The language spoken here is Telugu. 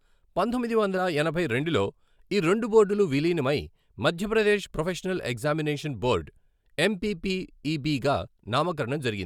పంతొమ్మిది వందల ఎనభై రెండులో ఈ రెండు బోర్డులు విలీనమై మధ్యప్రదేశ్ ప్రొఫెషనల్ ఎగ్జామినేషన్ బోర్డు, ఎంపిపిఇబిగా నామకరణం జరిగింది.